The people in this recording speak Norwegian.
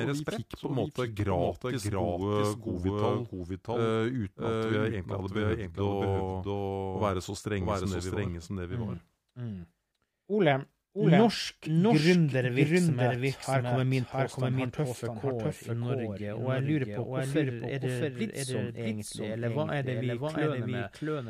mer spredt, og vi fikk på en måte gratis gode covid-tall uh, uten at vi egentlig hadde behøvd å, å, være så strenge som det vi var. Mm. Ole, Norsk gründervirksomhet, her kommer min påstand, har tøffe kår i Norge. Og jeg lurer på hvorfor er det blitt sånn egentlig, eller hva er det vi kløner